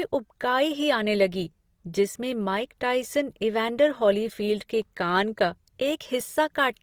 उबकाई ही आने लगी जिसमें माइक टायसन इवैंडर होलीफील्ड के कान का एक हिस्सा काटता